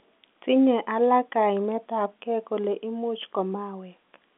Tinyee aleek kaimeet ab ngei kole muuch komaweng.